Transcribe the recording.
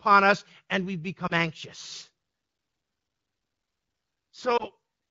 upon us, and we've become anxious. So